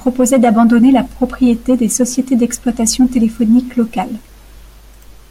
proposait d'abandonner la propriété des sociétés d'exploitation téléphonique locales.